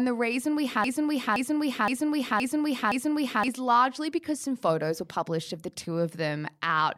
the reason we had is largely because some photos were published of the two of them out